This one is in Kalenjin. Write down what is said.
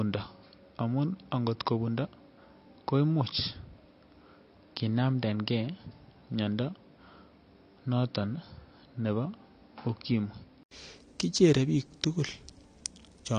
amun atkobundo koimuch kinamdenke miondo noton nebo ukimwi kichere biik tugul chon